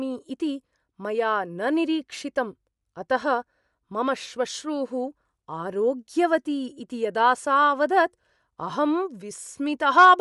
इति मया न निरीक्षितम्, अतः मम श्वश्रूः आरोग्यवती इति यदा सा अवदत् अहं विस्मितः